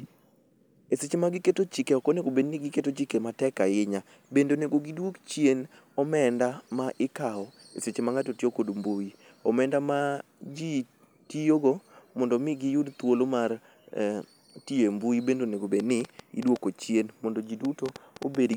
E seche magiketo chike ok onego bed ni giketo chike matek ahinya, bende onego giduok chien omenda ma ikawo seche ma ng'ato tiyo kod mbui. Omenda ma ji tiyogo mondo omi giyud thuolo mar tiyo e mbui bende onego obed ni idwoko chien mondo ji duto obed